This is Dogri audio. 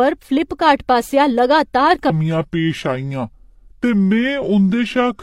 फ्लिपकार्ट पासेआ लगातार कमियां पेश आइयां ते में उं'दे शा